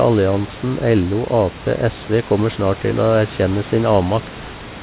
alliansen LO-Ap-SV kommer snart til å erkjenne sin avmakt.